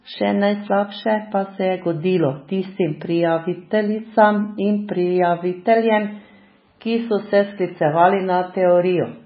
Še najslabše pa se je godilo tistim prijaviteljicam in prijaviteljem, ki so se sklicevali na teorijo.